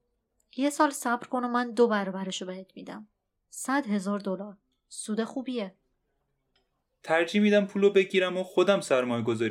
یه سال صبر کن و من دو برابرشو بهت میدم صد هزار دلار سود خوبیه ترجیح میدم پولو بگیرم و خودم سرمایه گذاریش